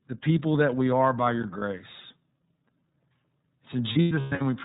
the people that we are by your grace. It's in Jesus' name we